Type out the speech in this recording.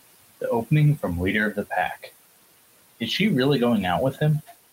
The opening from "Leader of the Pack"-"Is she really going out with him?